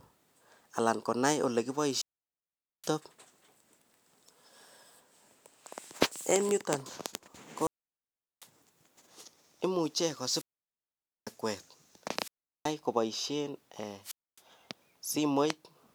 alaan konai elekiboishoitoo en yuton imuche lakweet koboishen eeh simoit